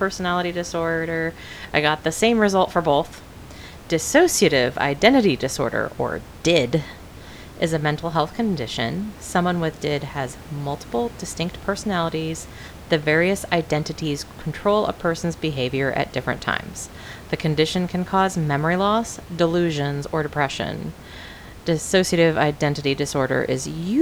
personality disorder? I got the same result for both dissociative identity disorder, or DID is a mental health condition. Someone with DID has multiple distinct personalities. The various identities control a person's behavior at different times. The condition can cause memory loss, delusions, or depression. Dissociative identity disorder is